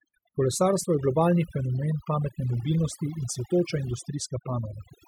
Kolesarstvo je globalni fenomen pametne mobilnosti in cvetoča industrijska panoga.